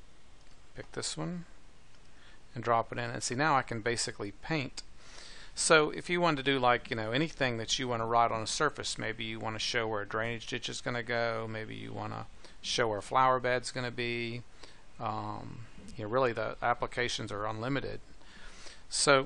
pick this one, and drop it in. And see, now I can basically paint so if you want to do like, you know, anything that you want to write on a surface, maybe you want to show where a drainage ditch is going to go, maybe you want to show where a flower bed's going to be. Um, you know, really the applications are unlimited. So